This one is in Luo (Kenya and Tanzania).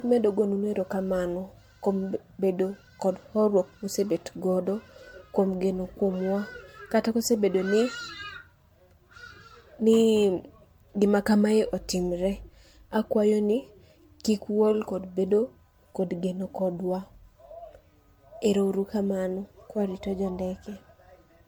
amedo goyo nu erokamano kuom geno kuomwa, kata kosebedo ni, ni gima kamae otimore. Akwayo ni kik uol kod bedo kod geno kodwa, ero uru kamano kwarito jo ndeke.